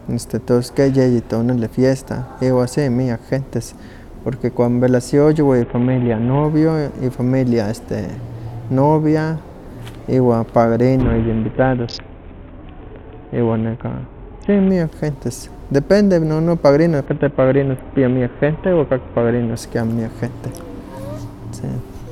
este tos ke yeyi tonali fiesta, iwa sí miak gentes porque cuando velación yuwi ifamilia novio, ifamilia novia, iwa pagrino ininvitados, iwa neka si miak gentes, depende nono pagrino depende pagrinos kipia miak gente, katki pagrinos amo kipia miag kente, sí.